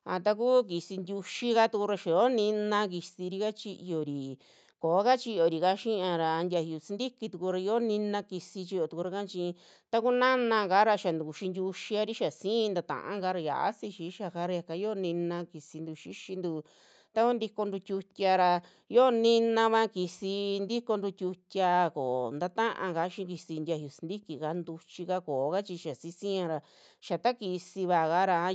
A taku kisis ntuxika tukura xia yo'o nina kisirika chiyori, koka chiyorika xiiya ra, tiayu sintiki tukura xio nina kisi chiyo tukura ika chi, taku nanaka ra xia takuxi ntiuxiari xaa si'i tataaka ra xiasi xixiaka ra yaka yo'o nina kisintu xixintu, taku ntikontu tiutia ra yo'o niniva kisii ntikontu tiutia koo taata'aka xii kisi ntiayu sintikika, ntuchi ka kooka chi xa sisira, xia takisiva kara aa